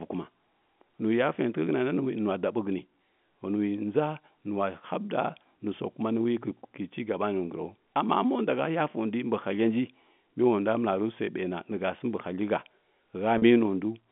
kuma wanuwi yafatikhə hənananuwi ninuwa daɓi həni wanuwi nʒa ninuula haɓida nusuakumanuwi kicigabanu ni ngraalu amma monduahə yafa ndui mbi halənji miula ndua məlari sua ɓaina nihə simbi na thəhə hə minundu